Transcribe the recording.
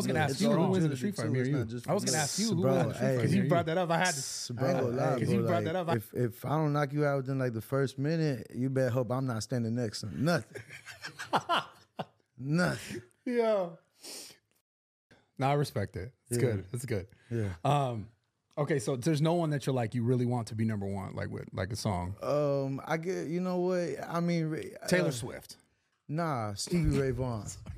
It's strong. all agility too. It's not just. I was gonna ask you who wins in the street fight, me or you, bro? I, hey, because you brought that up. I had to. I ain't gonna lie, bro. Like, if if I don't knock you out within like the first minute, you better hope I'm not standing next to Nothing. Nothing. Yeah. No, I respect it. It's yeah. good. It's good. Yeah. Um, Okay, so there's no one that you're like you really want to be number one, like with like a song. Um, I get you know what I mean. Taylor uh, Swift. Nah, Stevie Ray Vaughan. Stevie,